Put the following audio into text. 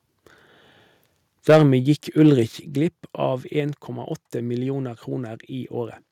Dermed gikk Ullrich glipp av 1,8 millioner kroner i året.